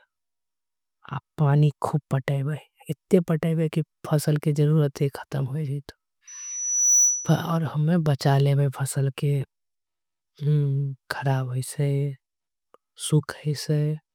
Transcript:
खूब पटेबे। की फसल के जरूरत खत्म हो जइते।